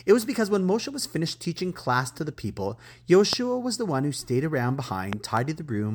It was because when Moshe was finished teaching class to the people, Yoshua was the one who stayed around behind, tidied the room,